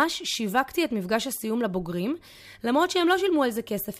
ממש שיווקתי את מפגש הסיום לבוגרים, למרות שהם לא שילמו על זה כסף,